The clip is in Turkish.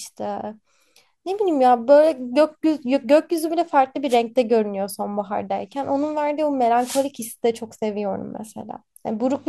işte ne bileyim ya böyle gökyüzü, gökyüzü bile farklı bir renkte görünüyor sonbahardayken. Onun verdiği o melankolik hissi de çok seviyorum mesela. Yani buruk